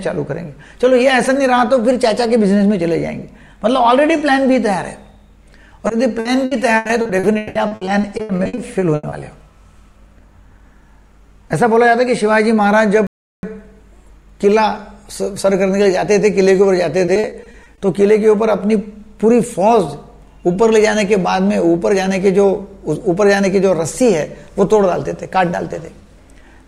चालू करेंगे चलो ये ऐसा नहीं रहा तो फिर चाचा के बिजनेस में चले जाएंगे मतलब ऑलरेडी प्लान भी तैयार है और यदि प्लान भी तैयार है तो डेफिनेटली आप प्लान ए में फेल होने वाले हो ऐसा बोला जाता है कि शिवाजी महाराज जब किला सर करने के लिए जाते थे किले के ऊपर जाते थे तो किले के ऊपर अपनी पूरी फौज ऊपर ले जाने के बाद में ऊपर जाने के जो ऊपर जाने की जो रस्सी है वो तोड़ डालते थे काट डालते थे